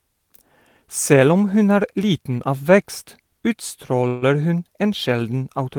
Selv om hun er liten av vekst, utstråler hun en sjelden